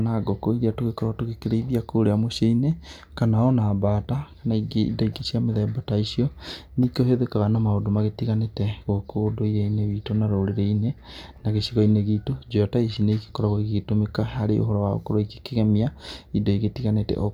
kana ngũkũ iria tũgĩkoragũo tũgĩkĩrĩithia kũrĩa mũciĩ-inĩ kana o na bata na ingĩ ta ingĩ cia mũthemba ta icio nĩ ikĩhũthĩkaga na maũndũ magĩtiganĩte gũkũ ũndũrĩre-inĩ witũ na rũrĩrĩ-inĩ na gĩcigo-inĩ gitũ. Njoya ta ici nĩ igĩkoragũo igĩtũmĩka harĩ ũhoro wa gũkorũo igĩkĩgemia indo igĩtiganĩte o